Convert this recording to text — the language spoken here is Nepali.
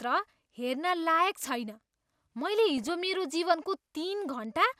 हेर्न लायक छैन। मैले हिजो मेरो जीवनको तिन घन्टा